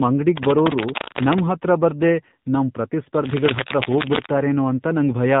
ಅಂಗ್ಡಿಗ್ ಬರೋರು ನಮ್ ಹತ್ರ ಬರ್ದೇ ನಮ್ ಪ್ರತಿಸ್ಪರ್ಧಿಗಳ್ ಹತ್ರ ಹೋಗ್ಬಿಡ್ತಾರೇನೋ ಅಂತ ನಂಗ್ ಭಯ.